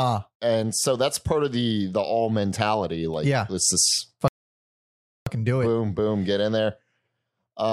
And so that's part of the the all mentality. Like, yeah, let's just fucking do it. Boom, boom, get in there.